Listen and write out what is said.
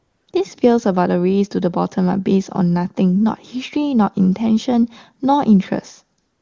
these fears about a race to the bottom are based on nothing not history not intention nor interest